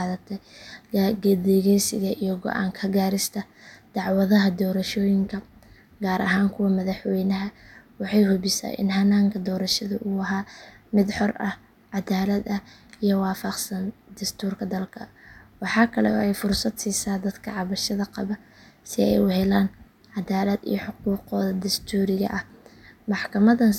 qaadataa dhageysiga iyo go’aan ka gaarista dacwadaha doorashooyinka gaar ahaan kuwa madaxweynaha. Waxay hubisaa in hannaanka doorashada uu ahaa mid xor ah, caddaalad ah, iyo waafaqsan dastuurka dalka. Waxaa kale oo ay fursad siisaa dadka cabashada qaba si ay u helaan cadaalad iyo xuquuqdooda dastuuriga ah. Maxkamaddan